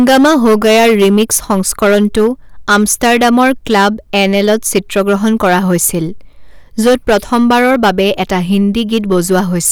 হাংগামা হো গয়াৰ ৰিমিক্স সংস্কৰণটো আমষ্টাৰডামৰ ক্লাব এনএলত চিত্ৰগ্ৰহণ কৰা হৈছিল, য'ত প্ৰথমবাৰৰ বাবে এটা হিন্দী গীত বজোৱা